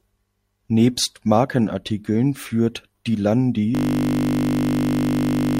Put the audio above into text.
Nebst Markenartikeln führt die Landi